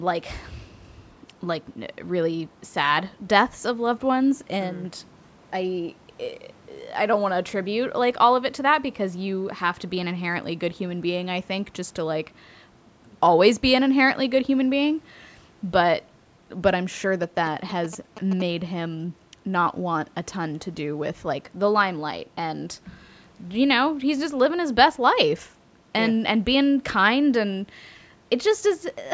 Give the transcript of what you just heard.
like like really sad deaths of loved ones mm. and mm. I it, I don't want to attribute like all of it to that because you have to be an inherently good human being, I think, just to like always be an inherently good human being. But but I'm sure that that has made him not want a ton to do with like the limelight and you know, he's just living his best life and yeah. and being kind and it just is